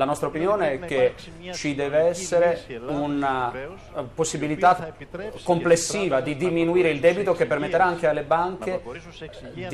nostra opinione è che ci deve essere una eh, possibilità complessiva di diminuire il debito che permetterà anche alle banche